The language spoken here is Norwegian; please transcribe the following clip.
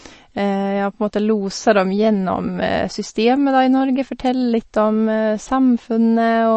Jeg på en måte loser dem gjennom systemet, da, i Norge, forteller litt om samfunnet og...